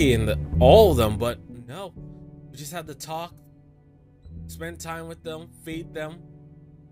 and the, all of them, but no. We just had to talk, spend time with them, feed them,